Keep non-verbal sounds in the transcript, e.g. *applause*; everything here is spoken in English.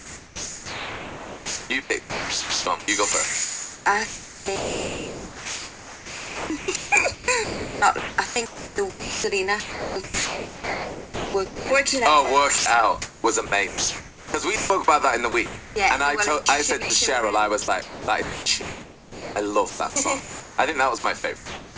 Mm, you pick theirs first. Go on, you go first. I think. *laughs* not. I think the week Selena had a little turn. Um, but it worked it out. Work it oh, out. Oh, work it out was amazing. Because we spoke about that in the week. Yeah. And I, well, to- I said to Cheryl, I was like, oh, that is a tune. Yeah. I love that song. *laughs* I think that was my favourite. I